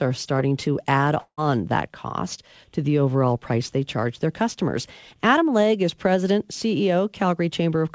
are starting to add on that cost to the overall price they charge their customers. Adam Legge is president, CEO, Calgary Chamber of